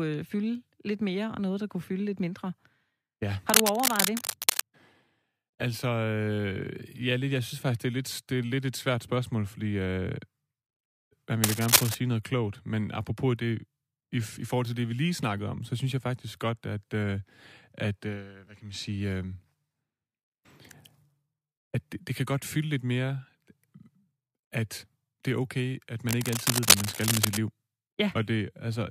fylde lidt mere, og noget, der kunne fylde lidt mindre. Ja. Har du overvejet det? Altså, øh, ja, lidt, jeg synes faktisk, det er, lidt, det er lidt et svært spørgsmål, fordi øh, man vil jo gerne prøve at sige noget klogt, men apropos det, i, i forhold til det, vi lige snakkede om, så synes jeg faktisk godt, at, øh, at øh, hvad kan man sige, øh, at det, det kan godt fylde lidt mere, at det er okay, at man ikke altid ved, hvad man skal med sit liv. Ja. Og det altså